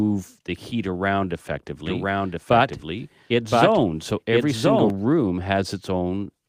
move the heat around effectively, but it's zoned. So every single room has its own